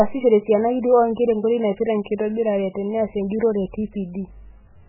Etaasishore esiana kiti oonkera enkoitoi naipirta enkitobirare teneas enjurore e TPD.